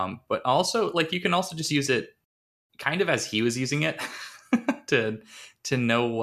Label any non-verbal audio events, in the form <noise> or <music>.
Um, but also, like you can also just use it kind of as he was using it <laughs> to to know